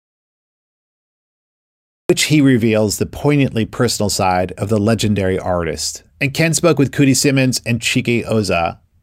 which he reveals the poignantly personal side of the legendary artist. And Ken spoke with Coodie Simmons and Chike Ozah